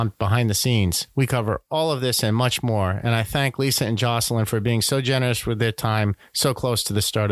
behind the scenes. We cover all of this and much more. And I thank Lisa and Jocelyn for being so generous with their time so close to the start